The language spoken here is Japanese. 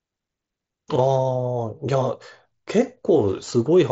ーああ、いや、結構すごい